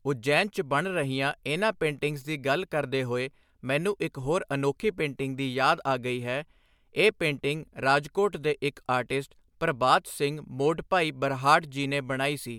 ਉਜੈਨ 'ਚ ਬਣ ਰਹੀਆਂ ਇਨ੍ਹਾਂ ਪੇਂਟਿੰਗਸ ਦੀ ਗੱਲ ਕਰਦੇ ਹੋਏ ਮੈਨੂੰ ਇੱਕ ਹੋਰ ਅਨੋਖੀ ਪੇਂਟਿੰਗ ਦੀ ਯਾਦ ਆ ਗਈ ਹੈ, ਇਹ ਪੇਂਟਿੰਗ ਰਾਜਕੋਟ ਦੇ ਇੱਕ ਆਰਟਿਸਟ ਪ੍ਰਭਾਤ ਸਿੰਘ ਮੋਡਭਾਈ ਬਰਹਾਟ ਜੀ ਨੇ ਬਣਾਈ ਸੀ।